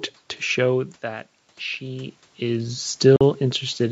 to show that she is still interested in